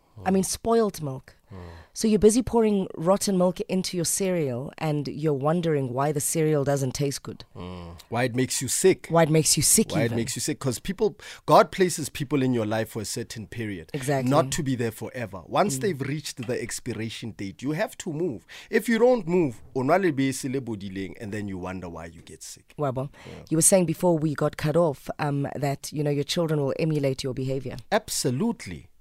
I mean, spoilt milk. So you're busy pouring rotten milk into your cereal and you're wondering why the cereal doesn't taste good. Mm. Why it makes you sick. Why it makes you sick. Why even. it makes you sick. Because people, God places people in your life for a certain period. Exactly. Not to be there forever. Once mm. they've reached the expiration date, you have to move. If you don't move, and then you wonder why you get sick. Well, well yeah. you were saying before we got cut off um, that, you know, your children will emulate your behavior. Absolutely.